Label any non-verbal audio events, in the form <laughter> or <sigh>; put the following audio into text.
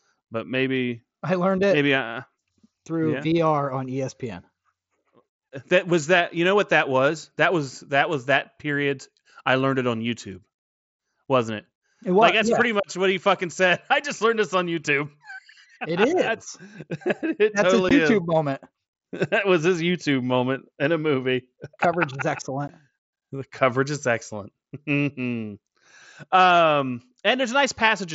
But maybe I learned it. Maybe I, uh, through yeah. VR on ESPN. Uh, that was that. You know what that was? That was that was that period. I learned it on YouTube, wasn't it? it was, like that's yeah. pretty much what he fucking said. <laughs> I just learned this on YouTube. It <laughs> is. that's, <laughs> it that's totally a YouTube is. moment. <laughs> that was his YouTube moment in a movie. coverage is <laughs> excellent. the coverage is excellent. Mm-hmm. um, and there's a nice passage